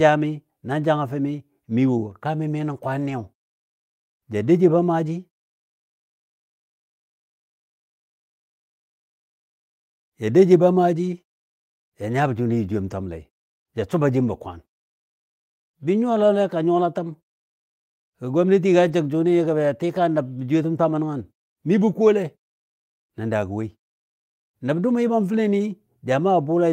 jami nan jangafɨni mi wo kaami mi nən kwaniyo. Ja dou jibɔ a maaji, ja dou jibɔ a maaji, ja nyabɔ jʊni jə jwiyom twamle ja su ba jimbɔ kwaan. Bə nyuwalalɛ ka nyuwalatəmgɔ gwamnatigɔ a jəg jʊnɨ nyɔ gə be ja tika nəb jwiyotəm twamo nəngən bə kole nən daagɔ woi. Nəb dʊumɔ yɨ mam fəleni ja maabɔ bulale